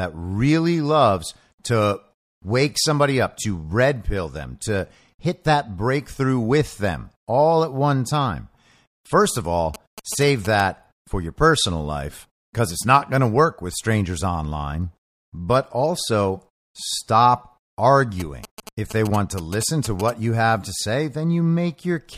really loves to wake somebody up, to red pill them, to hit that breakthrough with them all at one time, first of all, Save that for your personal life because it's not going to work with strangers online. But also, stop arguing. If they want to listen to what you have to say, then you make your